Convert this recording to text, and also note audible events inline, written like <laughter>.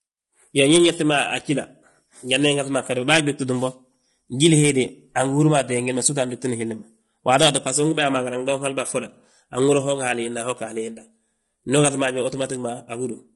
Iyoo, ndi nyalti mo a gjíla, njandi ingaŧi mo a ghara, bâa dógtitim bo, jíli he dé, angi húri ma ateengi sitú andógti hilli ma. Waato waati, bbaso ugí ma yaa mo a giraŋta unhalbà a ffoda, anhúri yaa ho gí hali hiinda, hoo ggí hali hiinda. Ndu ugaŧi mo haj <unintelligible> ahúru,